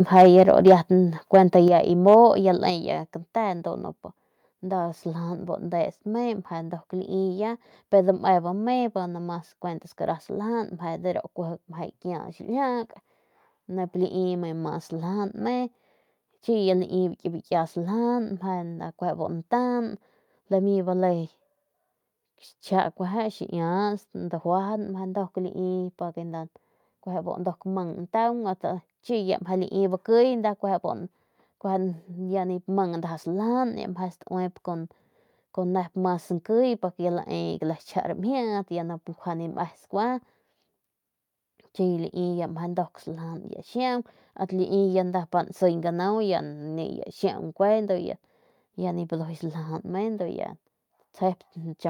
ya riat kuent ya ki muu ya le ya kante ya nup saljajan bu ndesp me meje nduk lai y dame bi me nomas skara xiau saljajan de ru meje kakia xiljiak ya nip lai mas saljajan me chi ya lai ki bikia saljajan nda meje bu ntajajn lami bale xchija rias dajuajan meje nduk lai meje nik ndamang ntaung chi ya meje lai bakiy si nda nip mang nda ya ndaja saljajan ya stauip sankiy ya lae lke xiñchja ramjit ya nip kjuande dameskua chi ya lai meje nduk saljajan xiau ast lai nda nsiñ ganau ni ya xiau ndu ya nip saljajan me ndu ya statsjep